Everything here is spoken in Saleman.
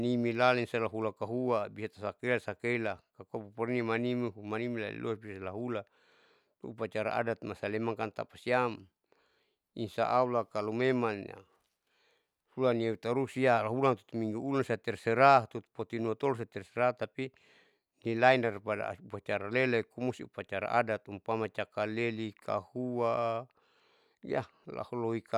lali sian lahula kahua ita sakela sakaela la kalo pupurina manimi lailoi pia lahula upacara adat masaleman kan tapasiam insya llah kalo memang hulani tarusi au hulan tutu minggu ulan la terserah tutu patinua tolo terserah tapi ilain dari pada upacara lele kumusi upacara adat umpama cakalele, kahua yahuloi